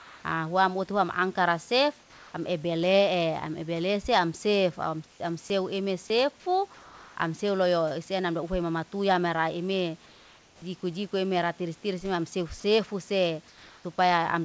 Ha huam moto huam angkara sef, am eibele e. Am eibele se am sef, am am sew emesefus, am sew loyo senam ndu ufaya mamatuya maraya eme. Jiku jiku emerati tiris tiris am sefus sefus se. Supaya